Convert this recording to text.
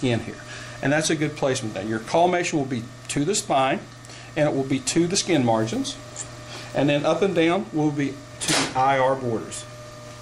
skin here. And that's a good placement Then Your collimation will be to the spine, and it will be to the skin margins. And then up and down will be to the IR borders.